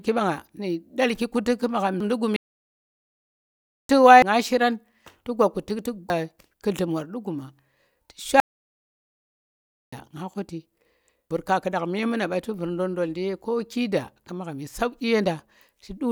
mɓa nga nu̱ nɗalki ku tu̱k ƙu̱ magham zu̱mndi gume tu̱k wa nga shirang tu̱ gwa tuk tu nllu̱m ku llum war nɗu̱ guma, tu̱ shwata da nga ghu̱ti vu̱r kwaƙu̱nɗang memuna ɓa tu̱ vu̱r ndolndol ndi ye ko ɗyi da ku̱ magham yhi saukhi ya nda tu̱ nɗu̱la